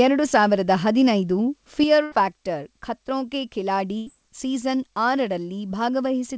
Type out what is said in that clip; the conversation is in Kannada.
ಎರಡು ಸಾವಿರದ ಹದಿನೈದು fear factor Khatron ke Khiladi season ಆರುರಲ್ಲಿ ಭಾಗವಹಿಸಿದ್ದರು.